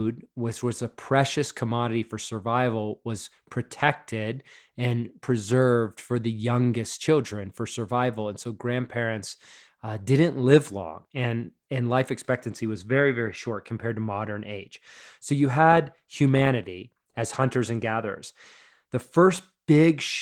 which was a precious commodity for survival, was protected and preserved for the youngest children for survival. And so grandparents uh, didn't live long, and and life expectancy was very very short compared to modern age. So you had humanity as hunters and gatherers. The first big